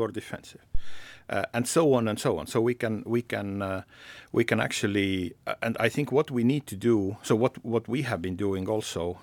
or defensive? Uh, and so on and so on. So we can we can uh, we can actually, uh, and I think what we need to do. So what what we have been doing also